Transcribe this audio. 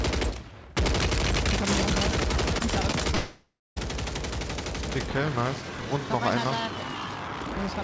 den Kellner ist. Und noch, noch einer. Da muss man